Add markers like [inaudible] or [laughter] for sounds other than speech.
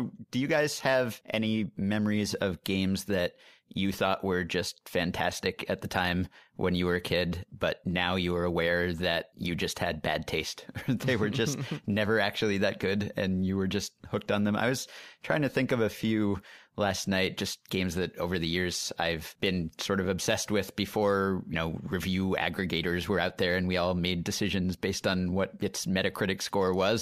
do you guys have any memories of games that you thought were just fantastic at the time when you were a kid, but now you are aware that you just had bad taste. [laughs] they were just [laughs] never actually that good and you were just hooked on them. I was trying to think of a few last night, just games that over the years I've been sort of obsessed with before, you know, review aggregators were out there and we all made decisions based on what its Metacritic score was.